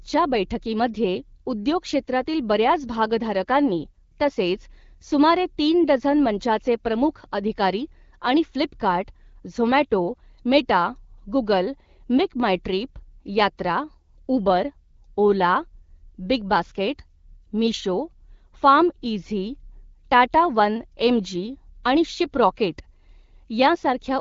आजच्या बैठकीमध्ये उद्योग क्षेत्रातील बऱ्याच भागधारकांनी तसेच सुमारे तीन डझन मंचाचे प्रमुख अधिकारी आणि Flipkart, Zomato, Meta, Google, MakeMyTrip, Yatra, Uber, Ola, BigBasket, Meesho, PharmEasy, Tata one MG आणि शिपरॉकेट यांसारख्या